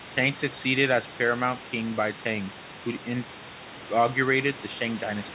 Tang succeeded as paramount King by Tang, who inaugurated the Shang dynasty.